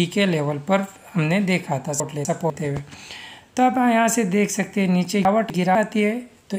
के लेवल पर हमने देखा था सपोर्ट लेते हुए तो आप यहाँ से देख सकते हैं नीचे गिरावट आती है तो